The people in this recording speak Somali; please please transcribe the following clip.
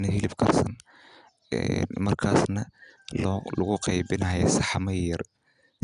oona lagu qeybini haayo saxamo